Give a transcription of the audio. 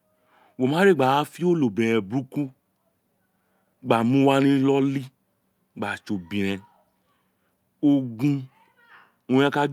wo ma re gba fe onobiren burúkún gba mu wa ní iloli gba tsi a obiren ogun owua